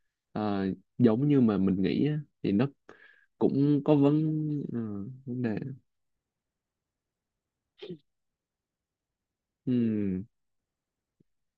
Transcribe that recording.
ờ, giống như mà mình nghĩ á. thì nó cũng có vấn ờ, vấn đề ừ.